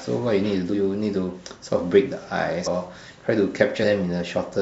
so what you need to you need to sort of break the ice hor try to capture them in the shortest